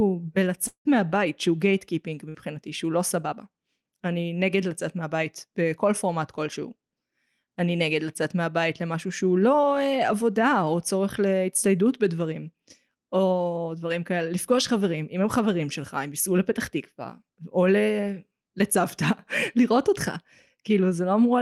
בלצאת מהבית שהוא גייט קיפינג מבחינתי, שהוא לא סבבה. אני נגד לצאת מהבית בכל פורמט כלשהו. אני נגד לצאת מהבית למשהו שהוא לא אה, עבודה או צורך להצטיידות בדברים. או דברים כאלה, לפגוש חברים, אם הם חברים שלך, הם ייסעו לפתח תקווה, או ל... לצוותא, לראות אותך. כאילו, זה לא אמורה